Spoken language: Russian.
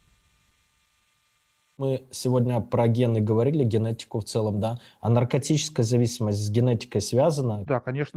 Мы сегодня про гены говорили, генетику в целом, да. А наркотическая зависимость с генетикой связана? Да, конечно,